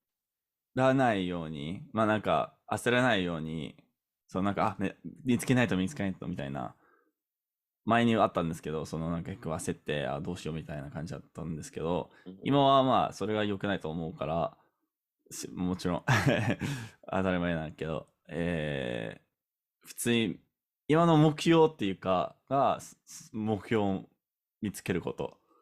らないように、まあなんか、焦らないように、そうなんか、あ、ね、見つけないと見つけないとみたいな、前にあったんですけど、そのなんか結構焦って、あ、どうしようみたいな感じだったんですけど、今はまあ、それが良くないと思うから、もちろん 当たり前なんだけど、えー、普通に、今の目標っていうか、が、目標を見つけること。